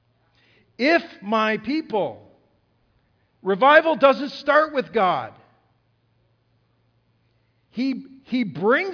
If my people, revival doesn't start with God. He, he brings